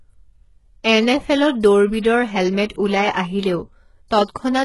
N F এলত দৌৰবিদৰ helmet ওলাই আহিলেও তৎক্ষণাৎ